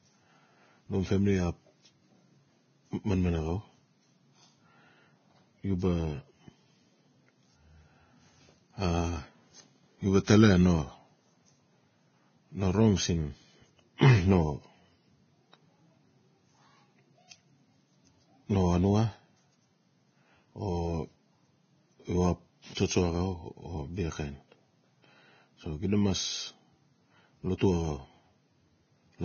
num famili ap manman axau u ba tele no rong siin no anuo o u ap tsotso axau o bia kain. Xida mas lotu axau,